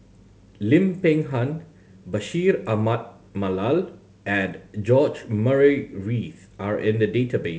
Lim Peng Han Bashir Ahmad Mallal and George Murray Reith are in the database